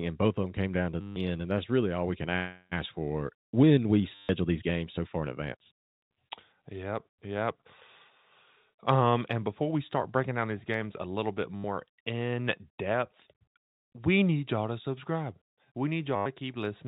and both of them came down to the end. And that's really all we can ask for when we schedule these games so far in advance. Yep, yep. Um, and before we start breaking down these games a little bit more in depth, we need y'all to subscribe we need y'all to keep listening